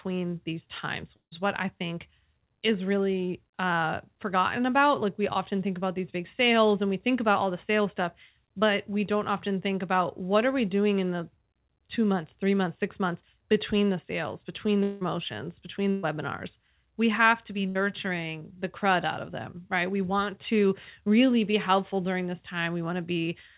between these times, is what I think is really uh, forgotten about. Like we often think about these big sales and we think about all the sales stuff, but we don't often think about what are we doing in the two months, three months, six months between the sales, between the promotions, between the webinars. We have to be nurturing the crud out of them, right? We want to really be helpful during this time. We want to be